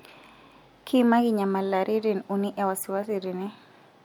Kiimaki nyamalaritin uni e wasiwasi tene.